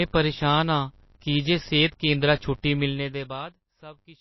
में परेशान आं की जे सेह्‌त केंदरा छुट्टी मिलने दे बाद सब किश